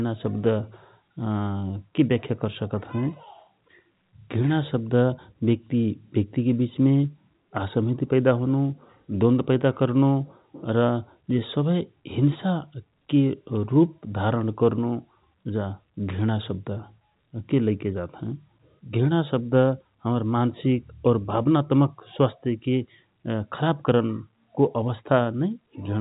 शब्दके व्याख्या कर सकत हए । घिर्णा शब्द व्यक्ति ब्यक्ति के बिचमे असहमति पैदा होनो द्वोन्द पैदा करनो र जे सबय हिन्साके रूप धारन करनो जा घिर्णा शब्द के लैके जात हए । घिर्णा शब्द हमर मान्सिक और भावनात्मक स्वास्थ्यके खराब करन को आवस्था नै घिर्णा